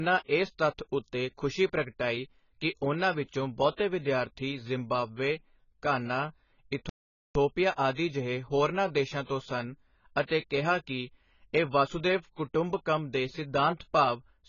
ਉਨ੍ਹਾਂ ਇਸ ਤੱਥ ਉੱਤੇ ਖ਼ੁਸ਼ੀ ਪ੍ਰਗਟਾਈ ਕਿ ਉਨ੍ਹਾਂ ਵਿੱਚੋਂ ਬਹੁਤੇ ਵਿਦਿਆਰਥੀ ਜ਼ਿੰਬਾਬਵੇ, ਘਾਨਾ, ਇਥੋਪੀਆ ਆਦਿ ਜਿਹੇ ਹੋਰਨਾਂ ਦੇਸ਼ਾਂ ਤੋਂ ਸਨ ਅਤੇ ਕਿਹਾ ਕਿ ਇਹ ਵਸੁਧੈਵ ਕੁਟੁੰਬਕਮ ਦੇ ਸਿਧਾਂਤ ਭਾਵ